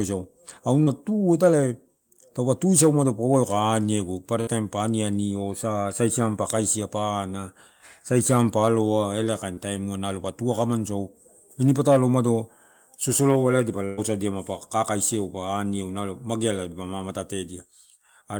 iso. Auna tu italae taupe tuisau paua pa kaniegu. Parataim pa aniani osa siampa kaisi pana, sai siam pa aloa, ela kaintaimu nalo patu wakanso ini patalo umado sosoloai dipa lao sadiama, pakakaisieu pa anieu, nalo mageala dipa mamatedia, are